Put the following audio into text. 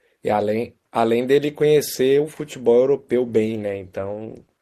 E além, além dele conhecer o futebol europeu bem, né? Então